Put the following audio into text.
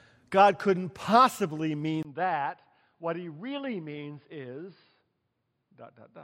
God couldn't possibly mean that. What he really means is dot, dot, dot.